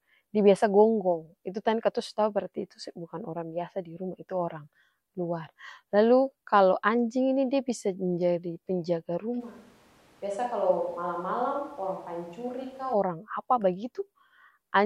dia biasa gonggong itukan katong su tau berarti bukan orang biasa dirumah itu orang luar. Lalu kalu anjingini dia bisa menjadi penjaga rumah biasa kalu malam-malam orang pancuri ka orang apa bagitu